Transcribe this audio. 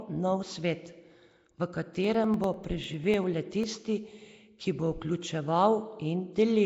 nov svet, v katerem bo preživel le tisti, ki bo vključeval in delil.